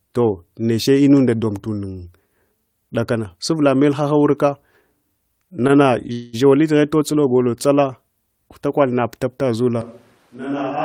toh nech inunda dom tunda dakana sufla melhaha wurka nana shawalidgke to tsula golo dsal gluta kwale naputa puta, nana ah’ huyi